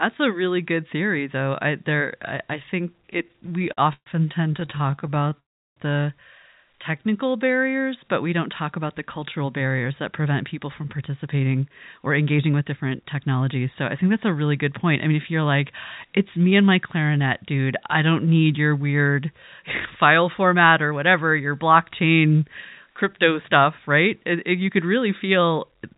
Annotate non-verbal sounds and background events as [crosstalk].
that's a really good theory though i there i, I think it we often tend to talk about the technical barriers, but we don't talk about the cultural barriers that prevent people from participating or engaging with different technologies. So I think that's a really good point. I mean, if you're like, it's me and my clarinet, dude, I don't need your weird [laughs] file format or whatever, your blockchain crypto stuff, right? It, it, you could really feel